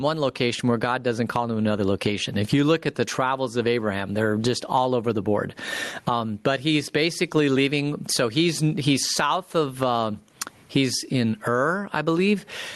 one location where God doesn't call him to another location. If you look at the travels of Abraham, they're just all over the board. Um, but he's basically leaving. So he's he's south of uh, he's in Ur, I believe,